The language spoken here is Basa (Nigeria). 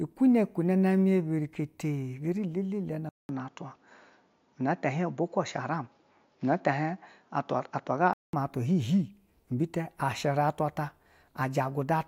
i kuna kuna na me ya berikete geri bu lɛlɛ ya na kuna atwa na ata hien boko sha ra mu, na ata hien atwa atwa ga a ima atwa hihi bi te hire ta jaguda